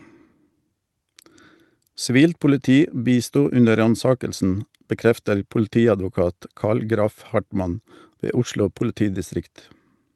Sivilt politi bisto under ransakelsen, bekrefter politiadvokat Carl Graff Hartmann ved Oslo politidistrikt.